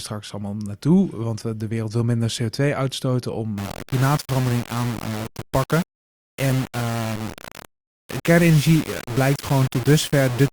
straks allemaal naartoe, want de wereld wil minder CO2 uitstoten om klimaatverandering aan te pakken. En ehm, kernenergie blijkt gewoon tot dusver de